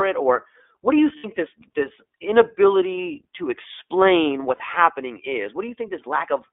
it? Or what do you think this this inability to explain what's happening is? What do you think this lack of